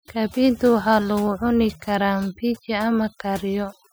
Kabaytu waxaa lagu cuni karaa mbichi ama la kariyo.